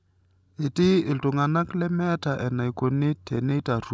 Etii iltung'ana lemeeta enaikoni teneitaruoo.